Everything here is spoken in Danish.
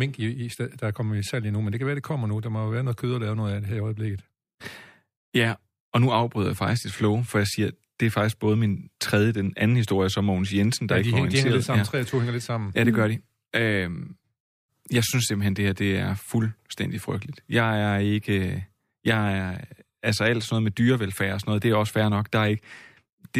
Mink, i, i, der er kommet i salg endnu, men det kan være, det kommer nu. Der må jo være noget kød at lave noget af det her i øjeblikket. Ja, og nu afbryder jeg faktisk dit flow, for jeg siger, at det er faktisk både min tredje, den anden historie, som Mogens Jensen, der ja, de, ikke hænger, De hænger lidt sammen, ja. tre og to hænger lidt sammen. Ja, det gør de. Øhm, jeg synes simpelthen, det her det er fuldstændig frygteligt. Jeg er ikke... Øh, jeg er, altså alt sådan noget med dyrevelfærd og sådan noget, det er også fair nok. Der er ikke, det,